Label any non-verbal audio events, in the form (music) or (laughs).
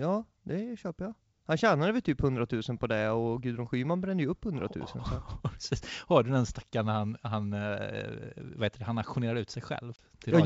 ja det köper jag. Han tjänade väl typ 100 000 på det och Gudrun Schyman brände ju upp 100 000. Så. Hörde (laughs) du den stackaren han, han, eh, vad heter det, han auktionerade ut sig själv till Ja